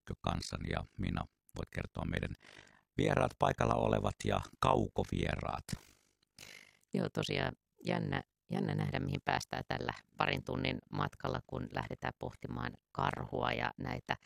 kanssani ja Minna, voit kertoa meidän Vieraat paikalla olevat ja kaukovieraat. Joo, tosiaan jännä, jännä nähdä, mihin päästään tällä parin tunnin matkalla, kun lähdetään pohtimaan karhua ja näitä